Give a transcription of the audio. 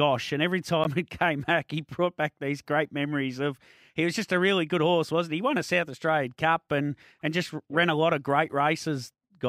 Gosh, and every time it came back, he brought back these great memories of he was just a really good horse, wasn't he? He won a South Australian Cup and and just ran a lot of great races.